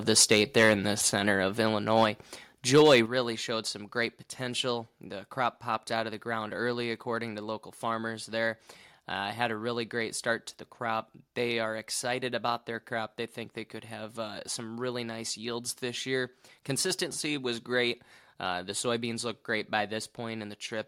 the state, there in the center of Illinois, Joy really showed some great potential. The crop popped out of the ground early, according to local farmers there. Uh, had a really great start to the crop. They are excited about their crop. They think they could have uh, some really nice yields this year. Consistency was great. Uh, the soybeans look great by this point in the trip